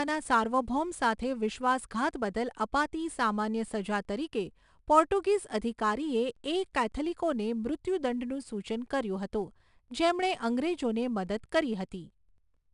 સાર્વભૌમ સાથે વિશ્વાસઘાત બદલ અપાતી સામાન્ય સજા તરીકે પોર્ટુગીઝ અધિકારીએ એ કૅથલિકોને મૃત્યુદંડનું સૂચન કર્યું હતું જેમણે અંગ્રેજોને મદદ કરી હતી.